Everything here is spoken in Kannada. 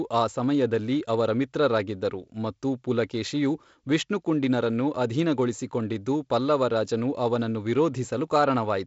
ಆ ಸಮಯದಲ್ಲಿ ಅವರ ಮಿತ್ರರಾಗಿದ್ದರು ಮತ್ತು ಪುಲಕೇಶಿಯು ವಿಷ್ಣುಕುಂಡಿನರನ್ನು ಅಧೀನಗೊಳಿಸಿಕೊಂಡಿದ್ದು ಪಲ್ಲವ ರಾಜನು ಅವನನ್ನು ವಿರೋಧಿಸಲು ಕಾರಣವಾಯಿತು.